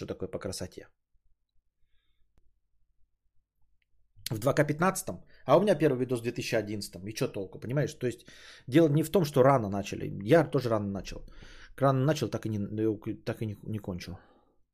такое по красоте. в 2К15, а у меня первый видос в 2011. И что толку, понимаешь? То есть дело не в том, что рано начали. Я тоже рано начал. Рано начал, так и не, так и не, не кончил.